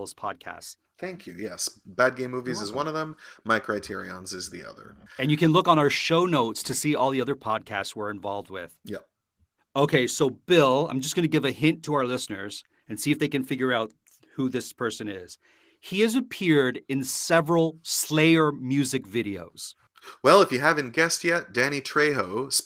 podcasts. Thank you. Yes, Bad Gay Movies is one of them. My Criterion's is the other. And you can look on our show notes to see all the other podcasts we're involved with. Yep. Okay, so Bill, I'm just going to give a hint to our listeners and see if they can figure out who this person is. He has appeared in several Slayer music videos. Well, if you haven't guessed yet, Danny Trejo